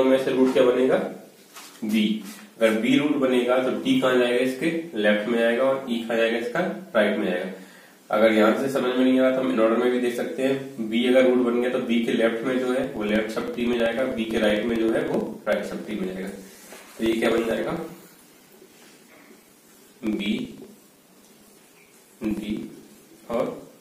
में से रूट क्या बनेगा बी अगर बी रूट बनेगा तो डी कहा जाएगा इसके लेफ्ट में आएगा और ई e कहा जाएगा इसका राइट में आएगा अगर यहां से समझ में नहीं आ रहा तो हम इन ऑर्डर में भी देख सकते हैं बी अगर रूट बन गया तो बी के लेफ्ट में जो है वो लेफ्ट सब टी में जाएगा बी के राइट में जो है वो राइट सब टी में जाएगा तो ये क्या बन जाएगा बी डी और